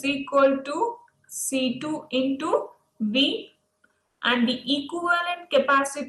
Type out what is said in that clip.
equal to C2 into V and the equivalent capacitor